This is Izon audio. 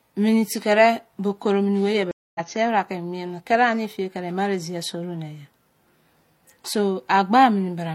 miniti kiri bo koro mini owei e be tie bra ki mo mien mini. Kiri ani efiye, kiri marriage a sou de ya? So, a gba mini bra